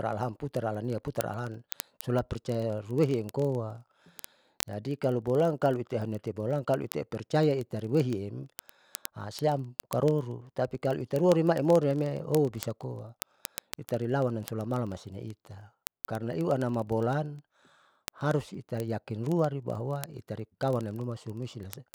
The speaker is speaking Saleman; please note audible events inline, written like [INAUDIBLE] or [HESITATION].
putaraalahan putar alania putar alahan sula teruehi amkoa jadi kalobolaam kalo iameiti bolaam kalo percaya itairehu [HESITATION] siam karoro tapi kalo itairua maimori amee ooo bisa koa itairalan sulamaun silaita, karna iuanama bolaam harus itaiyakin lua itari kawan nanuma husiliamse